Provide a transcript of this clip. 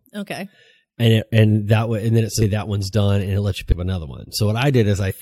Okay and it, and that way and then it says okay that one's done and it lets you pick up another one so what i did is i